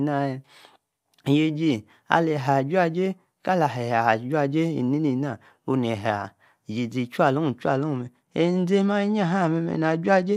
ayag, ezee ali